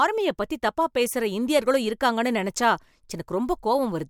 ஆர்மியை பத்தி தப்பா பேசுற இந்தியர்களும் இருக்காங்கன்னு நினைச்சா எனக்கு ரொம்ப கோபம் வருது.